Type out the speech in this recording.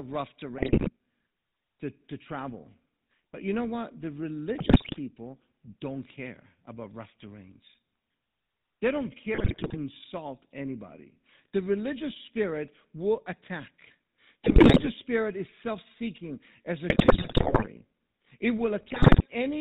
rough terrain to, to travel. But you know what? The religious people don't care about rough terrains. They don't care to insult anybody. The religious spirit will attack. The religious spirit is self seeking, as accusatory. It will attack any